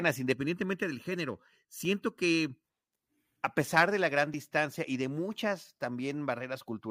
independientemente del género, siento que a pesar de la gran distancia y de muchas también barreras